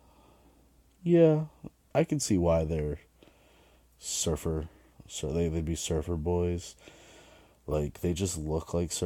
Yeah, I can see why they're surfer. So they, they'd be surfer boys. Like, they just look like